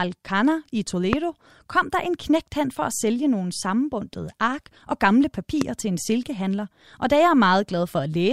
Alcana i Toledo, kom der en knægt hen for at sælge nogle sammenbundede ark og gamle papirer til en silkehandler, og da jeg er meget glad for at læse,